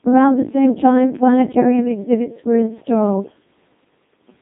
Around the same time, planetarium exhibits were installed.